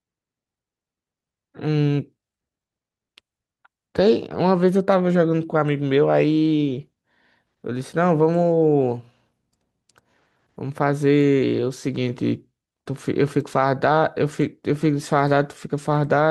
Hum, tem, uma vez eu tava jogando com um amigo meu, aí eu disse, não, vamos, vamos fazer o seguinte, tu fi- eu fico fardado, eu fico, eu fico desfardado, tu fica fardado,